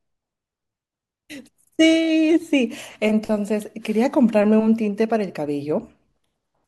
sí, sí. Entonces, quería comprarme un tinte para el cabello